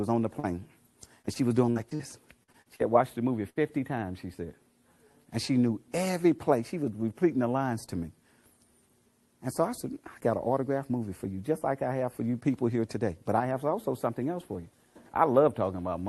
was on the plane, and she was doing like this. She had watched the movie 50 times, she said. And she knew every place. She was repeating the lines to me. And so I said, I got an autograph movie for you, just like I have for you people here today. But I have also something else for you. I love talking about